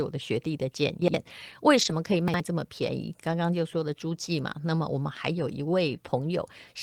我的学弟的检验。为什么可以卖这么便宜？刚刚就说的诸暨嘛。那么我们还有一位朋友